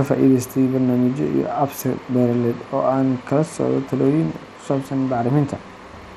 faa’iidaystay barnaamijyo iyo apps-beeraleed oo aan kala socdo talooyin ku saabsan bacriminta,